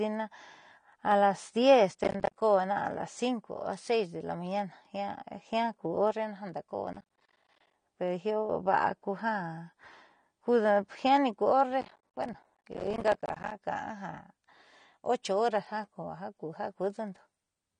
xiidina a las diez tee ndaako'ona a las cinco o seis de la mañana jiaa ku horrena jandaako'ona io vaa ja kuja jiaani ku horre, bueno ingaka ja ka'aja ocho horas ku jiaa ja kuudoondo.